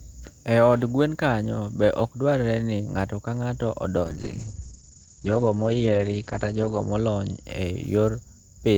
E od gwen kanyo be ok dwar re ni ng'ato ka ng'ato odonji. Jogo moyieri kata jogo molony e yor pith